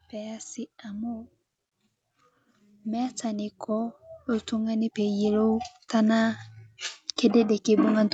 pee easi amu meeta neikoo oltung'ana pee iyeloo tana kedede keibung'aa